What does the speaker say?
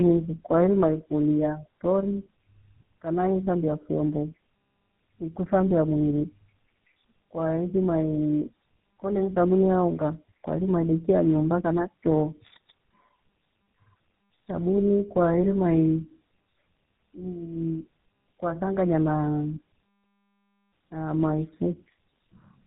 nyingi kwairima ifuria thori, kana ithambia vyombo, ikuthambia mwili, kwa irima ii kole ni thabuni ya unga kwairima idekia nyumba, kana choo, thabuni kwairima ii kwathanganya na maifu